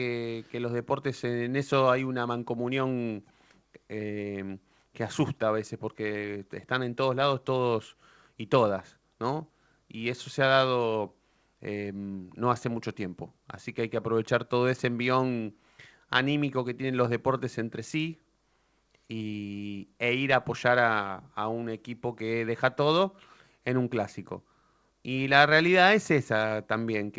los deportes, en eso hay una mancomunión eh, que asusta a veces, porque están en todos lados todos y todas, ¿no? Y eso se ha dado Em, no hace mucho tiempo. Así que hay que aprovechar todo ese envión anímico que tienen los deportes entre sí y, e ir a apoyar a, un equipo que deja todo en un clásico. Y la realidad es esa también,